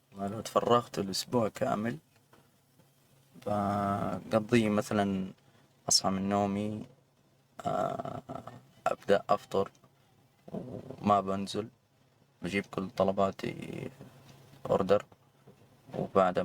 ما لو تفرغت لأسبوع كامل، بجضيه مثلا أصحى من نومي أبدأ أفطر وما بنزل، بجيب كل طلباتي اوردر، وبعدها